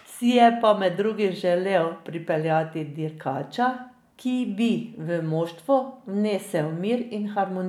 Si je pa med drugim želel pripeljati dirkača, ki bi v moštvo vnesel mir in harmonijo.